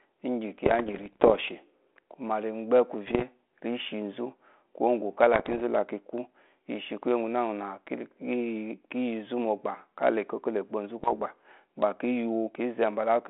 íŋgyì ri to ɔshì, kwuma ri mgbɛ́ kwuvyé, ri shií nzú, kwuwó ŋgwù kála kínzú la ki kwú. I shi kwúyè úŋgunáŋgwùnà, kí yi izú mu ɔ̀gbà, káa la é kókó la è gbo nzú kwɔgbà, gbà kǐ yi wu, kǐ zɛɛ̀ mbala wú kì